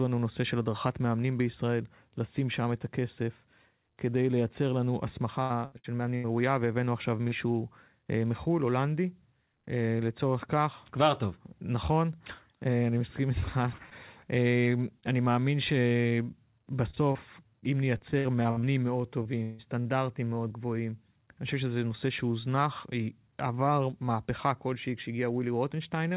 לנו נושא של הדרכת מאמנים בישראל, לשים שם את הכסף כדי לייצר לנו הסמכה של מאמנים ראויה, והבאנו עכשיו מישהו אה, מחו"ל, הולנדי, אה, לצורך כך. כבר טוב. נכון, אה, אני מסכים איתך. אה, אני מאמין שבסוף, אם נייצר מאמנים מאוד טובים, עם סטנדרטים מאוד גבוהים, אני חושב שזה נושא שהוזנח, היא אה, עבר מהפכה כלשהי כשהגיע ווילי רוטנשטיינר,